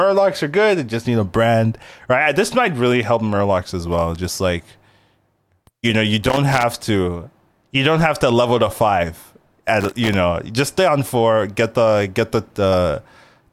Murlocs are good. I just need a brand, right? This might really help Murlocs as well. Just like, you know, you don't have to, you don't have to level to five. At you know, just stay on four. Get the get the the,